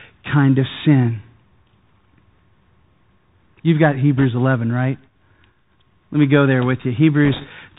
kind of sin. You've got Hebrews 11, right? Let me go there with you. Hebrews